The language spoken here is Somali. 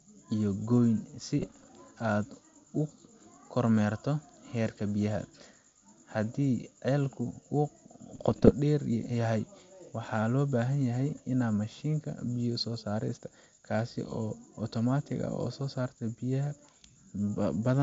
iyo goyn si aad u kormeerto heerka biyaha. Haddii ceelku aad u qoto dheer yahay, waxaa loo baahan yahay mashiinka biyo saarista, kaas oo si otomaatig ah u soo saara biyaha,